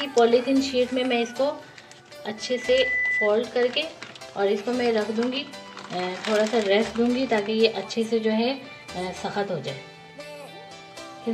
polythene sheet में मैं इसको अच्छे से फोल्ड करके और इसको मैं रख दूँगी थोड़ा सा रेस्ट दूंगी ताकि ये अच्छे से जो है सख्त हो जाए फिर